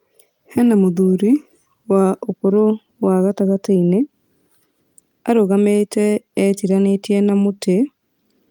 Hena mũthuri wa ũkũrũ wa gatagatĩ-inĩ. Arũgamĩĩte etiranĩtie na mũtĩ